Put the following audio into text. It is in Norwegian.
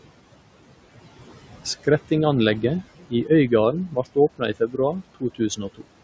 Skretting-anlegget i Øygarden vart åpna i februar 2002.